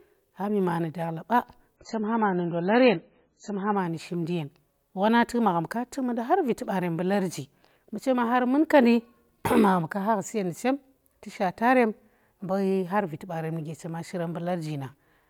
khanvi me nu dakhla ba, chem ha ma nu ndolar yen chem hama nu shimndi yen wona tuk magham ka tuk mundi harviti barem mbu larji mbu che ma har mun kandi magham ke ha gha siyen ndu chem tu shata rem mbu harviti barem nuge chema shiran mbu larji nang